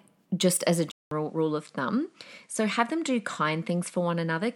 just as a general rule of thumb. So have them do kind things for one another